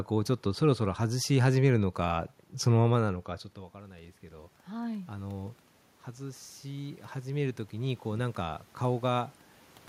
こうちょっとそろそろ外し始めるのか、そのままなのかちょっとわからないですけど、はい。あの、外し始めるときに、こうなんか顔が